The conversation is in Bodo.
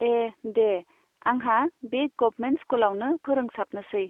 ए दे, आंहा बे गभमेन्ट स्कुलावनो फोरोंसाबनोसै।